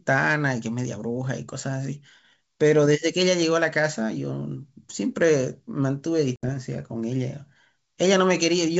gitana y que es media bruja y cosas así. Pero desde que ella llegó a la casa, yo siempre mantuve distancia con ella. Ella no me quería, yo